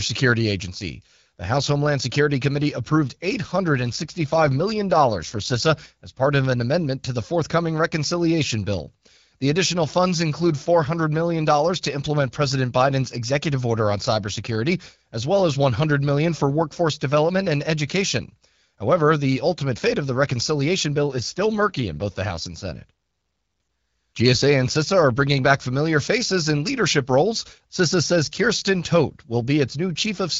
Security Agency. The House Homeland Security Committee approved $865 million for CISA as part of an amendment to the forthcoming reconciliation bill. The additional funds include $400 million to implement President Biden's executive order on cybersecurity, as well as $100 million for workforce development and education. However, the ultimate fate of the reconciliation bill is still murky in both the House and Senate. GSA and CISA are bringing back familiar faces in leadership roles. CISA says Kiersten Todt will be its new chief of